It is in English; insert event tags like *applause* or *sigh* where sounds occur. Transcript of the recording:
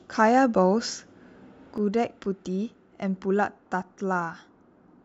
Kaya Balls Gudeg Putih and Pulut *unintelligible*